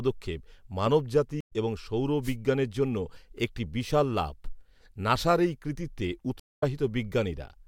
পদক্ষেপ মানবজাতি এবং সৌর বিজ্ঞানের জন্য একটি বিশাল লাফ৷ নাসার এই কৃতিত্বে উৎসাহিত বিজ্ঞানীরা৷